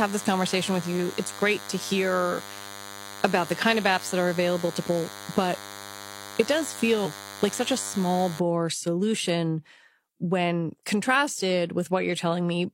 have this conversation with you. It's great to hear about the kind of apps that are available to people, but it does feel like such a small bore solution when contrasted with what you're telling me